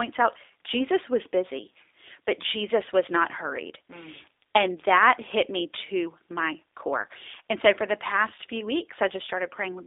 points out Jesus was busy, but Jesus was not hurried. Mm. And that hit me to my core. And so for the past few weeks, I just started praying,